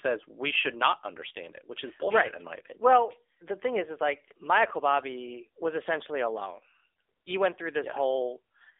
says we should not understand it, which is bullshit right. in my opinion. Well, the thing is, is like Maia Kobabe was essentially alone. He went through this yeah. whole